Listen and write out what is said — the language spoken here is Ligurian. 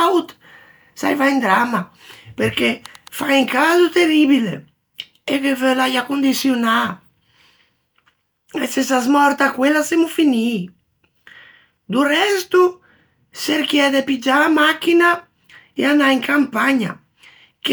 out saiva un dramma perché fa un cado terribile e ghe veu l'äia condiçionâ, e se s'asmòrta quella semmo finii. Do resto, çerchiæ de piggiâ a machina e anâ in campagna che